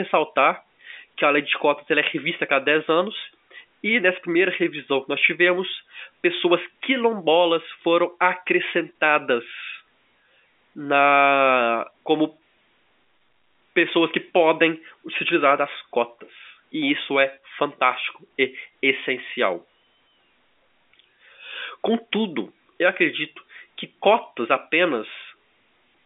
ressaltar que a lei de cotas é revista a cada 10 anos, e nessa primeira revisão que nós tivemos, pessoas quilombolas foram acrescentadas na como pessoas que podem se utilizar das cotas. E isso é fantástico e essencial. Contudo, eu acredito que cotas apenas